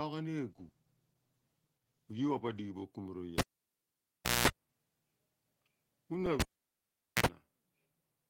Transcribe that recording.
loogh aan aghu oye pho opo adighi bo okumoroye juna arue ana